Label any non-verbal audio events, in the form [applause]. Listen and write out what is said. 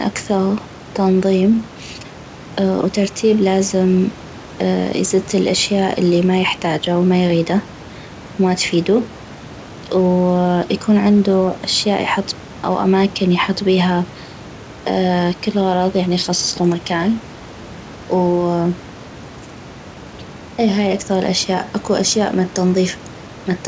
اكثغ تنظيم وترتيب لازم يزت الاشياء الي ما يحتاجا وما يغيدا وما تفيدو [noise] ويكون عندو اشياء او اماكن يحط بيها كل غرض [noise] يعني يخصصلو مكان اي هاي اكثغ الاشياء اكو اشياء مال تنظيف مال